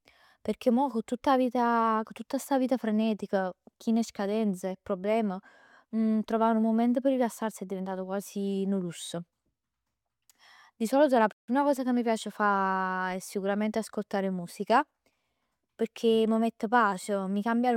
Perchè mo cu tutt 'a vita, cu tutt sta vita frenetica, chien 'e scadenz e problem, truvà nu mument p' rilassarsi è diventato quasi nu lusso. Di solito la prima cosa che mi piace fa è sicuramente ascoltare musica, pecchè m' mett pace, mi cambia